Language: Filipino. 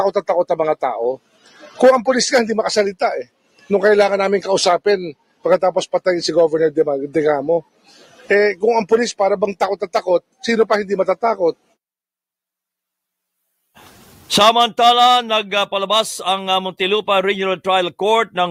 at takot ang mga tao. Kung ang polis nga hindi makasalita eh. Nung kailangan namin kausapin pagkatapos patayin si Governor Digamo, eh, kung ang polis para bang takot at takot, sino pa hindi matatakot? Samantala, nagpalabas ang ah, Muntinlupa Regional Trial Court ng